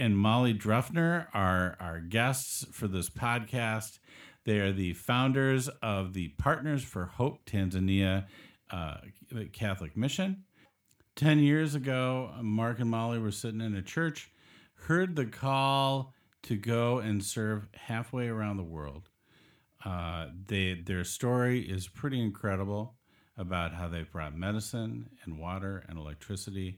and Molly Druffner are our guests for this podcast. They are the founders of the Partners for Hope Tanzania uh, Catholic Mission. 10 years ago, Mark and Molly were sitting in a church, heard the call to go and serve halfway around the world. Uh, they, their story is pretty incredible about how they brought medicine and water and electricity